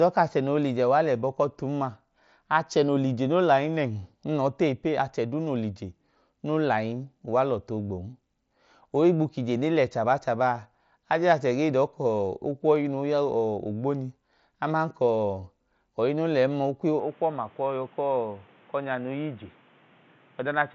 dọọ k’achẹ no lye a uwa lẹbọ kọtunma, ache noo lije no layin nẹẹn. N lọọ t’eyi pee achẹ duu no liye no layin uwa lọtu ogbon ohigbu kije ne le chaba chaba ajeyan achẹ ge dọọ kọọọkwoyi nuu ya ọ ogboni aman kọyi no lẹn no len ma okwọ ma kọ kọ konganu yije, ọda na cho